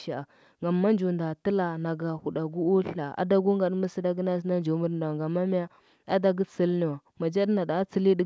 ngulishaa ngam ma njo nda tɚla naga huɗaga o tla, ada go ngaɗɚ mɚsɚɗagɚ na sɚnda njo mɚrnda wa ngama mya ada gɚ tsɚlnɚ wa macha tɚ nda ɗa a tsɚle